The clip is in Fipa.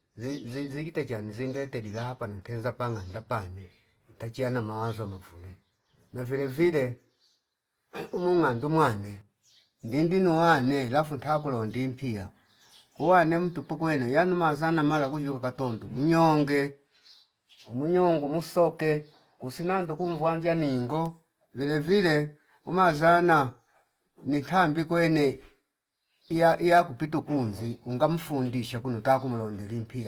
zi- zi- ziketa chanzi ndetelila pana tenza panganda pane itachiyana mawazo novule na vile vile umu ngandu mwane ndindi nuwa lafu ntakulo ndi mpiya uwane mtupu kwene yanu mazana mala kuzshiloka tondo mnyonge umunyo ngumu soke kusina ndokumvuwa nja ningo vile vile umazana nikambi kwene iya- iya kupitu kunzi unga mfundisha kwino ta kumulonde limpiya